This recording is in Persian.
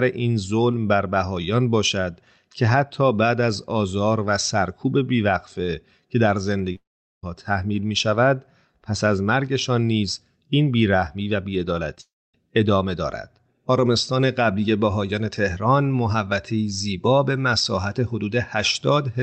این ظلم بر بهایان باشد که حتی بعد از آزار و سرکوب بیوقفه که در زندگی آنها تحمیل می شود پس از مرگشان نیز این بیرحمی و بیعدالتی ادامه دارد. آرامستان قبلی بهایان تهران محوطه زیبا به مساحت حدود 80